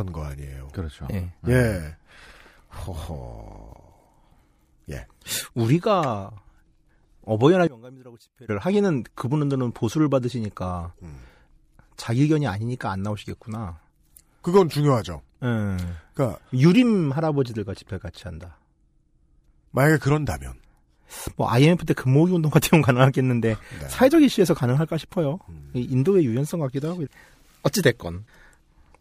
거 아니에요. 그렇죠. 예. 예. 허허. 네. 예. 우리가 어버이날 영감이들하고 집회를 하기는 그분들은 보수를 받으시니까 음. 자기 의견이 아니니까 안 나오시겠구나. 그건 중요하죠. 음. 예. 그니까 유림 할아버지들과 집회 같이 한다. 만약에 그런다면 뭐 IMF 때 금모으기 운동 같은 건 가능하겠는데 네. 사회적 이슈에서 가능할까 싶어요. 음. 인도의 유연성 같기도 하고 어찌됐건.